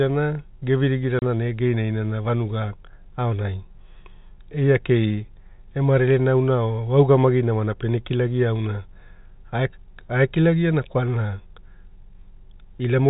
geruirana gevirigiarana ne geinainana vanuga aonai. Eia kei emarelena auna o ogamagi namona pene kilagia aura aekilagia kwalana ilamo